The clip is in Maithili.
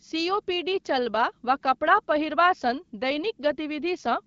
सीओपीडी चलबा वा कपड़ा पहिरबा सन दैनिक गतिविधिसँ